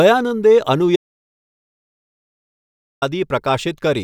દયાનંદે અનુયાયીઓ યાદી પ્રકાશિત કરી.